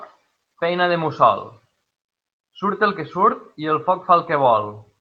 feina de mussol; surt el que surt i el foc fa el que vol.